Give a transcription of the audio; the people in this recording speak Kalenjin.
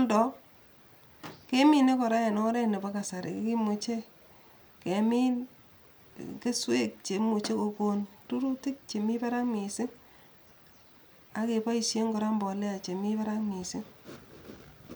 kemine kora en oret nepo kasari kimuche kemiin kesweek cheimuche kogon ruruutik chemi parak miising ak keboisien kora mbolea chemi parak misiing.